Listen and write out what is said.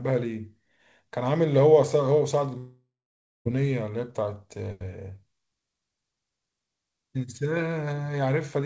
ليه كان عامل اللي هو سع- هو وسعد أغنية اللي هي بتاعت آه، إنسان يعرفها